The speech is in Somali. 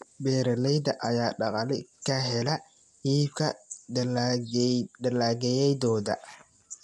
Beeralayda ayaa dakhli ka hela iibka dalagyadooda.